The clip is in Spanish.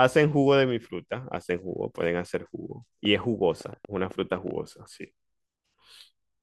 Hacen jugo de mi fruta, hacen jugo, pueden hacer jugo. Y es jugosa, es una fruta jugosa, sí.